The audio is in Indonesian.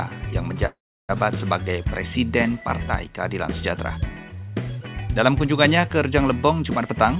yang menjabat sebagai Presiden Partai Keadilan Sejahtera. Dalam kunjungannya ke Rejang Lebong Jumat petang,